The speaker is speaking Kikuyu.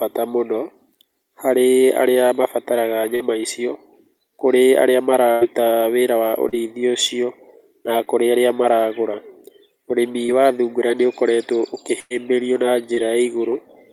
bata mũno, harĩ arĩa mabataraga nyama icio, kũrĩ arĩa mararuta wĩra wa ũrĩithia ucio, na kũrĩ arĩa maragũra. Ũrĩmi wa thungura nĩ ũkoretwo ũkĩhĩmbĩrio ĩ igũrũ,